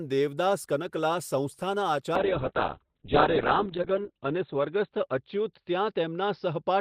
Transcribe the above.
દેવદાસ કનકલા સંસ્થાના આચાર્ય હતા, જ્યારે રામજગન અને સ્વર્ગસ્થ અચ્યુત ત્યાં તેમના સહપાઠી